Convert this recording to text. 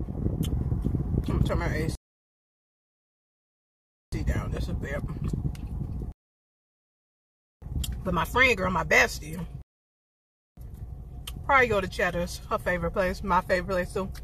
I'm gonna turn my AC down. just a bit. But my friend girl, my bestie, probably go to Cheddar's, her favorite place, my favorite place too.